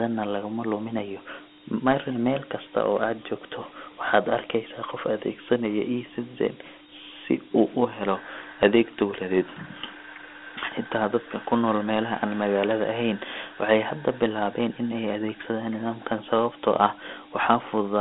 badanna laguma luminayo. Meel kasta oo aad joogto, waxaad arkeysaa qof adeegsanaya e-Citizen si uu u helo adeeg dowladeed. Xitaa dadka ku nool meelaha aan magaalada ahayn waxay hadda bilaabeen in ay adeegsadaan nidaamkan sababtoo ah waxaa fududaatay